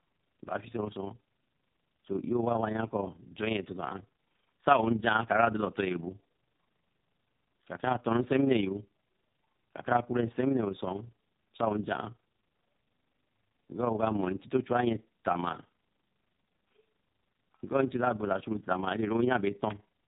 e bai fise osõo so ei owa wai ya aa nsa áo nje ko toton Joi gee áa ka kara toi to ebo ka käa tui nsewine yo ka kara Kipore insewine yo oso nsa yo nje da because ãõo ka mo ntũto chu aye tama nka tita chu aye na be tõon